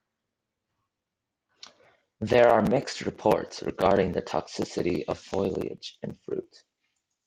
There are mixed reports regarding the toxicity of foliage and fruit.